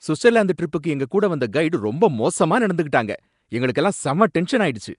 Switzerland ட்ரிப்புக்கு எங்க கூட வந்த கைட் ரொம்ப மோசமா நடந்துக்கிட்டாங்க எங்களுக்கெல்லாம் செம டென்ஷனாயிடுச்சு.